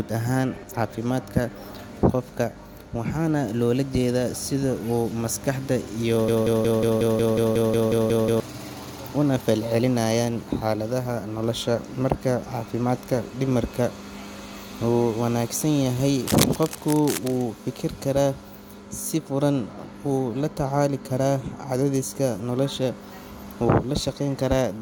ahaan caafimaadka qofka, waxaana loola jeedaa sida uu maskaxda iyo una falcelinayaan xaaladaha nolosha. Marka caafimaadka dhimirka uu wanaagsan yahay, qofku wuu fikiri karaa si furan, wuu la tacaali karaa cadaadiska nolosha, wuu la shaqeyn karaa